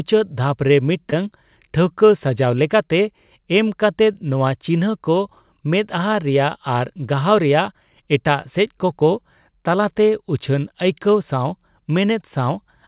ᱢᱩᱪᱟᱹᱫ ᱫᱷᱟᱯ ᱨᱮ, ᱢᱤᱫᱴᱟᱝ ᱴᱷᱟᱹᱣᱠᱟᱹ ᱥᱟᱡᱟᱣ ᱞᱮᱠᱟᱛᱮ ᱮᱢ ᱠᱟᱛᱮᱜ ᱱᱚᱣᱟ ᱪᱤᱱᱦᱟᱹ ᱠᱚ ᱢᱮᱫᱦᱟ ᱨᱮᱭᱟᱜ ᱟᱨ ᱜᱟᱦᱟᱣ ᱨᱮᱭᱟᱜ ᱮᱴᱟᱜ ᱥᱮᱪ ᱠᱚ ᱠᱚ ᱛᱟᱞᱟᱛᱮ ᱩᱪᱷᱟᱹᱱ ᱟᱭᱠᱟᱹᱣ ᱥᱟᱣ ᱢᱮᱱᱮᱛ ᱥᱟᱣ